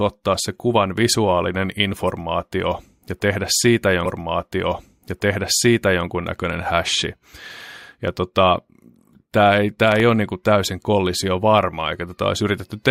ottaa se kuvan visuaalinen informaatio ja tehdä siitä jonkunnäköinen hashi. Ja tota, tämä ei, tää ei ole niinku täysin kollisio varma, eikä tätä tota olisi yritetty